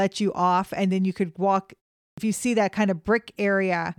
let you off and then you could walk if you see that kind of brick area,